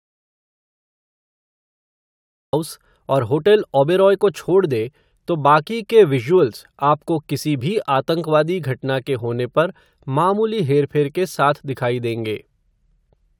house, और hotel Oberoi को छोड़ दे, तो बाकी के विज़ुअल्स, आपको किसी भी आतंकवादी घटना के होने पर, मामूली हेर फेर के साथ दिखायी देंगे